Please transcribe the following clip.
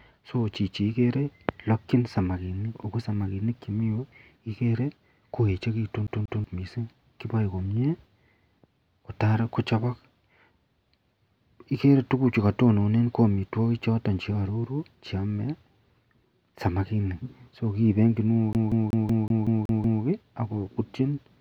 chuigere Lakin segemik ako samakinik Chemiten ireyu kere Kole koechekitun mising sikeboe komie kotar kochobok igere tuguk chukatelelen koamitwagik chotonaroru cheyame samakinik so ki en kinuok akobutin